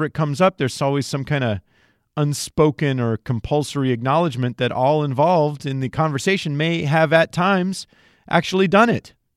it comes up, there's always some kind of unspoken or compulsory acknowledgement that all involved in the conversation may have at times actually done it.